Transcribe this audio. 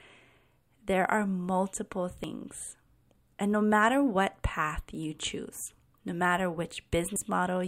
there are multiple things and no matter what path you choose, no matter which business model